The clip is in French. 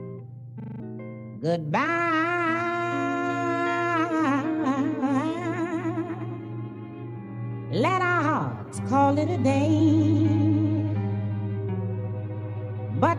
Goodbye. Let our hearts call it a day.